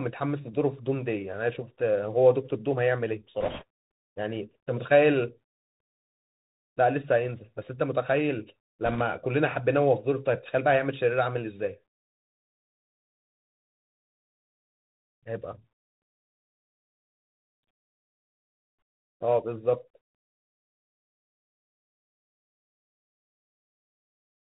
متحمس لدوره في دوم دي يعني انا شفت آه، هو دكتور دوم هيعمل ايه بصراحة يعني انت متخيل لا لسه هينزل بس انت متخيل لما كلنا حبيناه وهو في دور طيب تخيل بقى هيعمل شرير عامل ازاي هيبقى اه بالظبط